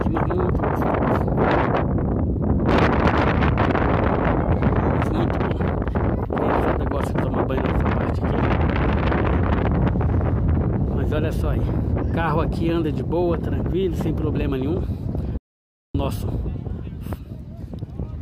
gostoso. Muito bom. Criançada gosta de tomar banho nessa parte aqui. Mas olha só aí, o carro aqui anda de boa, tranquilo, sem problema nenhum. nosso